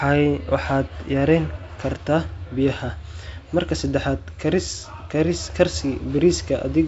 waxat yarenkartah biyaha marka dadaxat Karis